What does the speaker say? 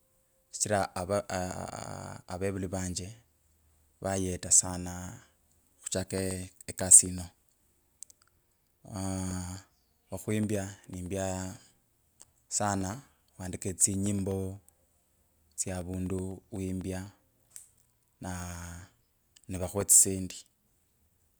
shichira ava a ave avevuli vanje vayeta sana khuchaka ekasi ino aaah okhwimbya nimbya na aa ni valakhuwa tsisendi